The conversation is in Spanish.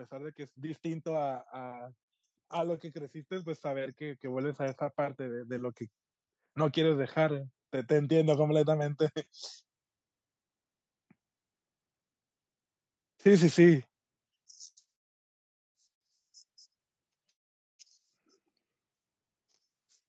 pesar de que es distinto a, a, a lo que creciste, pues saber que, que vuelves a esa parte de, de lo que no quieres dejar. Te, te entiendo completamente. Sí, sí, sí.